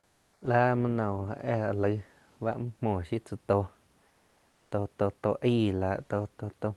la muo naum éh áh laig báh muoh muo shiu cháh tó, tó-tó aig láh tó-tó